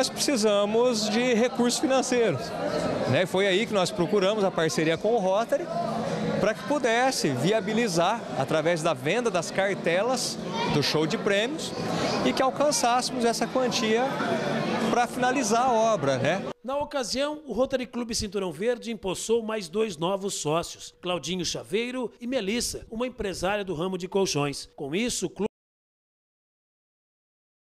precisamos de recursos financeiros. Né? Foi aí que nós procuramos a parceria com o Rotary para que pudesse viabilizar, através da venda das cartelas, do show de prêmios e que alcançássemos essa quantia para finalizar a obra, né? Na ocasião, o Rotary Clube Cinturão Verde empossou mais dois novos sócios, Claudinho Chaveiro e Melissa, uma empresária do ramo de colchões. Com isso, o clube